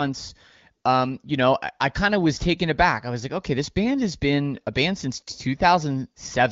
months. Um, you know, I, I kind of was taken aback. I was like, okay, this band has been a band since 2007.